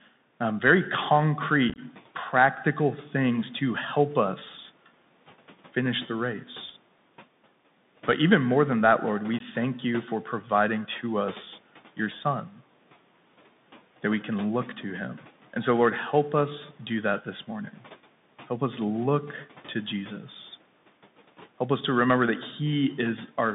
um, very concrete, practical things to help us finish the race. But even more than that, Lord, we thank you for providing to us your Son, that we can look to him. And so, Lord, help us do that this morning. Help us look to Jesus. Help us to remember that he is our,